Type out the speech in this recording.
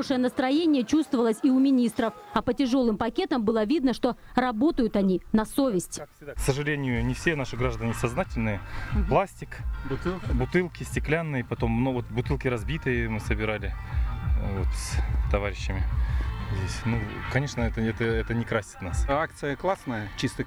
настроение чувствовалось и у министров. А по тяжелым пакетам было видно, что работают они на совесть. К сожалению, не все наши граждане сознательные. Пластик, бутылки, стеклянные, потом ну, вот бутылки разбитые мы собирали э, вот, с товарищами здесь. Ну, конечно, это, это, это не красит нас. Акция классная, чистый